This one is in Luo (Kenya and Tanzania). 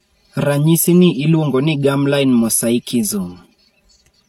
ranyisi ni iluongo ni germline mosaicism